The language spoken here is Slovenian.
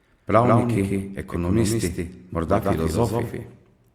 Pravniki, ekonomisti, morda filozofi?